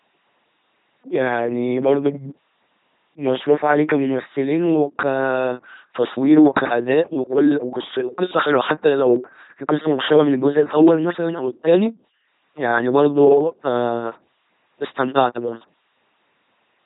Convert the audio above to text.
يعني برضه مصروف عليه كممثلين وكتصوير وكأداء وكل وقصة القصة حلوة حتى لو القصة متشابهة من الجزء الأول مثلا أو التاني يعني برضو آه استمتعت برضو